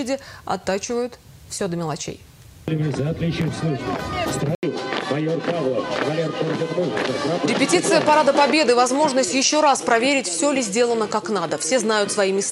оттачивают все до мелочей за отличием службы. В строю майор Павлов, майор Курдуков. Репетиция Парада Победы – возможность еще раз проверить, все ли сделано как надо. Все знают свои места